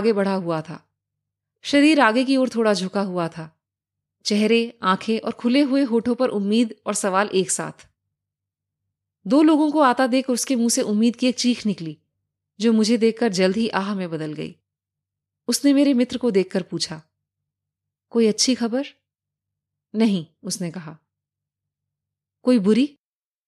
आगे बढ़ा हुआ था शरीर आगे की ओर थोड़ा झुका हुआ था चेहरे आंखें और खुले हुए होठों पर उम्मीद और सवाल एक साथ दो लोगों को आता देख उसके मुंह से उम्मीद की एक चीख निकली जो मुझे देखकर जल्द ही आह में बदल गई उसने मेरे मित्र को देखकर पूछा कोई अच्छी खबर नहीं उसने कहा कोई बुरी